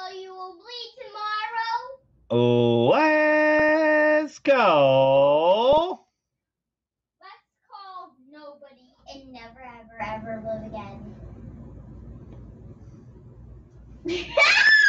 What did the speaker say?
you will bleed tomorrow. Let's go. Let's call nobody and never ever ever live again.